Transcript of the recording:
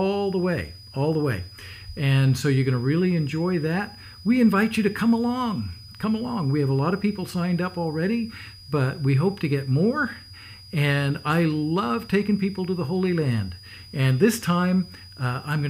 all the way, all the way. And so you're going to really enjoy that. We invite you to come along. Come along. We have a lot of people signed up already, but we hope to get more. And I love taking people to the Holy Land. And this time uh, I'm going